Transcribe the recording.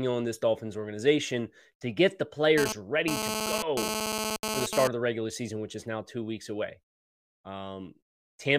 and this Dolphins organization to get the players ready to go for the start of the regular season, which is now two weeks away. Um, Tampa